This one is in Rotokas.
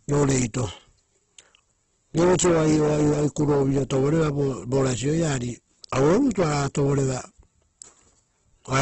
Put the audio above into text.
ro reito. Viapau oisio oai, oai kurovira tovoreva vo rasioia ari auerorutu oara tovoreva, oara